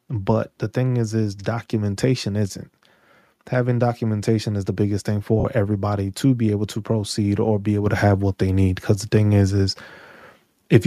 But the thing is, is documentation isn't having documentation is the biggest thing for everybody to be able to proceed or be able to have what they need because the thing is is if